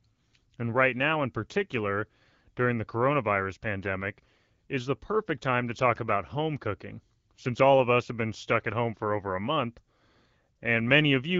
And right now, in particular, during the coronavirus pandemic, is the perfect time to talk about home cooking, since all of us have been stuck at home for over a month, and many of you,